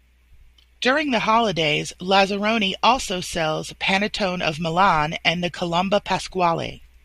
During the holidays, Lazzaroni also sells panettone of Milan and the Colomba Pasquale.